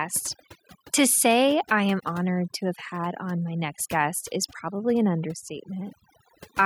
To say I am honored to have had on my next guest is probably an understatement.